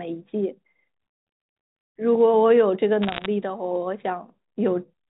媒介。如果我有这个能力的话，我想有